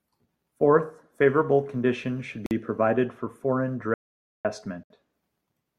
Fourth, favorable conditions should be provided for foreign direct investment.